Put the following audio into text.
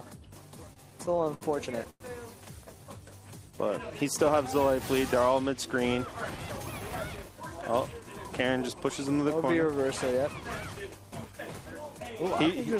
It's a little unfortunate. But he still has Zoe bleed. They're all mid-screen. Oh, Karin just pushes into the corner. It'll be reversal, yet. Ooh, he, he, just